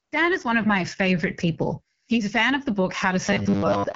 Dan is one of my favorite people. He's a fan of the book How to Save the World,